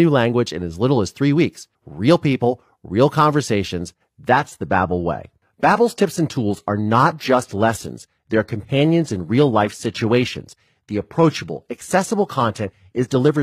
new language in as little as 3 weeks. Real people, real conversations, that's the Babbel way. Babbel's tips and tools are not just lessons, they're companions in real-life situations. The approachable, accessible content is delivered